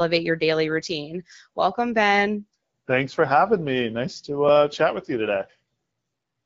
elevate your daily routine. Welcome, Ben. Thanks for having me. Nice to uh, chat with you today.